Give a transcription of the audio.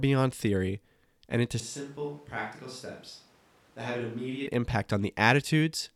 beyond theory and into simple, practical steps that have an immediate impact on the attitudes,